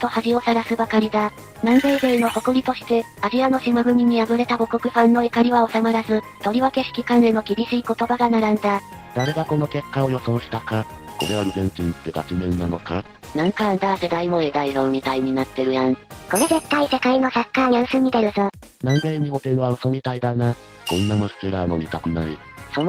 と恥をさらすばかりだ。南米勢の誇りとして、アジアの島国に敗れた母国ファンの怒りは収まらず、とりわけ指揮官への厳しい言葉が並んだ。誰がこの結果を予想したか、これアルゼンチンってガチ面なのかなんかアンダー世代も A 代表みたいになってるやん。これ絶対世界のサッカーニュースに出るぞ。南米に5点は嘘みたいだな。こんなマステラーの見たくない。そも